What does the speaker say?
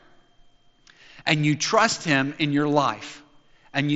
and you trust Him in your life and you